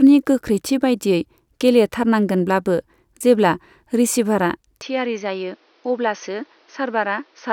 गोख्रैथि बायदियै गेलेथारनांगोनब्लाबो, जेब्ला रिसीभारा थियारि जायो, अब्लासो सार्भारा